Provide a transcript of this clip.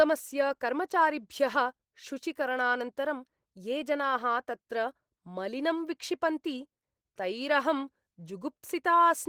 निगमस्य कर्मचारिभ्यः शुचीकरणानन्तरं ये जनाः तत्र मलिनं विक्षिपन्ति तैरहं जुगुप्सिता अस्मि।